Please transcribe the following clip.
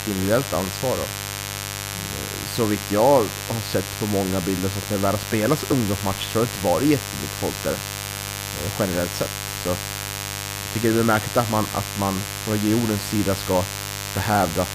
individuellt ansvar. Då. Eh, så vitt jag har sett på många bilder så att när det väl har spelats ungdomsmatcher så har det inte varit jättemycket folk där. Eh, generellt sett. Så jag tycker det blir märkligt att man, att man från regionens sida ska, ska hävda